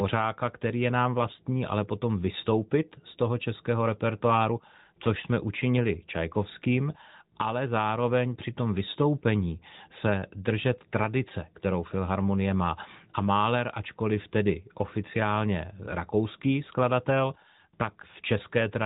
Dvořáka, který je nám vlastní, ale potom vystoupit z toho českého repertoáru repertoáru, což jsme učinili Čajkovským, ale zároveň při tom vystoupení se držet tradice, kterou Filharmonie má. A Mahler, ačkoliv tedy oficiálně rakouský skladatel, tak v české